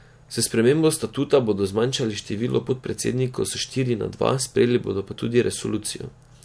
S spremembo statuta bodo zmanjšali število podpredsednikov s štiri na dva, sprejeli pa bodo tudi resolucijo.